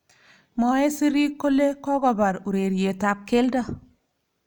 Mwaei sirik kole kokobar urerietab keldo